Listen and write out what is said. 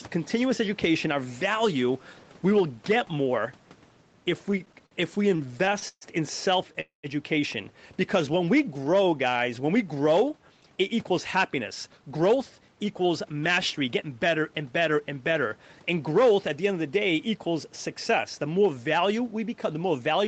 continuous education, our value, we will get more if we if we invest in self-education. Because when we grow, guys, when we grow, it equals happiness. Growth equals mastery, getting better and better and better. And growth at the end of the day equals success. The more value we become, the more valuable